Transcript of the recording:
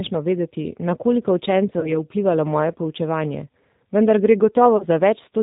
vedeti, na koliko učencev vplivalo moje poučevanje, vendar gre gotovo za več sto